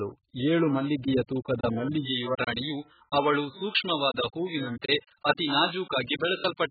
ಏಳು ಮಲ್ಲಿಗೆಯ ತೂಕದ ಮಲ್ಲಿಗೆಯುವರಾಣಿಯು, ಅವಳು ಸೂಕ್ಷ್ಮವಾದ ಹೂವಿನಂತೆ ಅತಿನಾಜೂಕಾಗಿ ಬೆಳೆಸಲ್ಪಟ್ಟಿದ್ದಳು